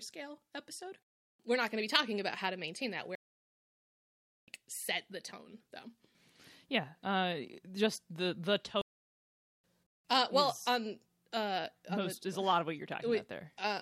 scale episode we're not going to be talking about how to maintain that. We're like set the tone, though. Yeah, uh, just the the tone Uh, well, is um, uh, most is a lot of what you're talking about there. Uh,